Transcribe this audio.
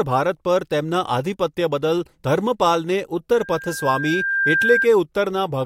ભારત પર તેમના આધિપત્ય બદલ ધર્મપાલને ઉત્તરપથસ્વામી એટલે કે ઉત્તરના